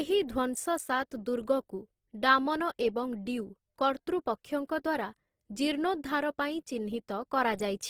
ଏହି ଧ୍ୱଂସସାତ୍‌ ଦୁର୍ଗକୁ ଡାମନ ଏବଂ ଡିଉ କର୍ତ୍ତୃପକ୍ଷଙ୍କ ଦ୍ୱାରା ଜୀର୍ଣ୍ଣୋଦ୍ଧାର ପାଇଁ ଚିହ୍ନିତ କରାଯାଇଛି